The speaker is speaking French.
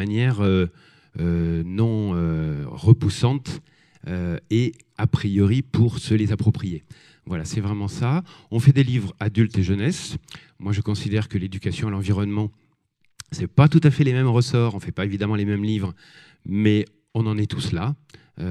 manière euh, euh, non euh, repoussante et a priori pour se les approprier. Voilà, c'est vraiment ça. On fait des livres adultes et jeunesse. Moi, je considère que l'éducation à l'environnement, c'est pas tout à fait les mêmes ressorts. On fait pas évidemment les mêmes livres, mais on en est tous là